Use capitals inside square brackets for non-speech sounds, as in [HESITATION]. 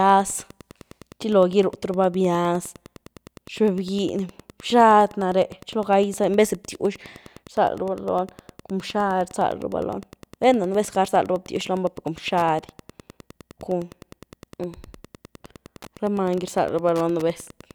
bíahz, txi logy rúth raba bíahz, xob-giny bxady naré, txi logaí seny en vez de btiwx rzal raba lony, bxady rzalraba lony, bueno, nú vez gá rzal rabá btiwx lo’ny va per cun bxady cun [HESITATION] rá many gy rzal rava lony nú vez,